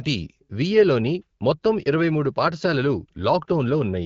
వి A లోని మొత్తం ఇరవై మూడు పాఠశాలలు లాక్డౌన్లో ఉన్నాయి.